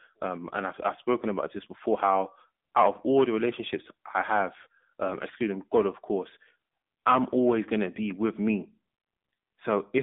Um, and I've, I've spoken about this before. How out of all the relationships I have, um, excluding God, of course, I'm always going to be with me. So if